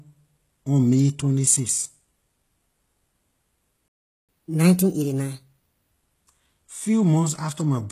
on may twenty- six nineteen eight- nine, few months after my